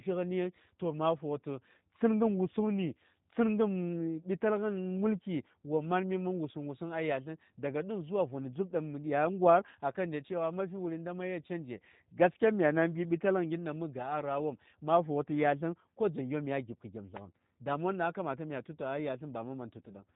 fighəni, to ma fu:gh tu tsəngən wusəŋni, tsəngən ɓitalgən mulki wo ma:n mi mən wusuŋ-wusuŋ a yaslən, daga ɗuni zuwa voni dzup ɗaŋ mə ta ya gwə:r a kan da cewa ma fi wuri nnda ma yel canje? Gaskiyas in mya na mbi ɓtalgən gin ɗaŋ mə ga a ra:wopm, mya fughə to yaslan, ko dzangyo mə yi gipkə gyomslagən. Damuwa won ɗaŋ a kamata mə tu tə a yaslən ba maman tu tə ɗaŋ.